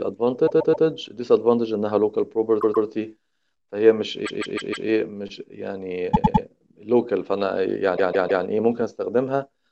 الادفانتج ديس ادفانتج انها لوكال بروبرتي فهي مش ايه مش يعني لوكال فانا يعني ايه ممكن استخدمها